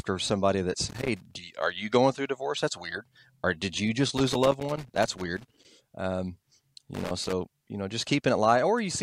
after somebody that's, hey, you, are you going through divorce? That's weird. Or did you just lose a loved one? That's weird. Um, you know, so you know, just keeping it light. Or you see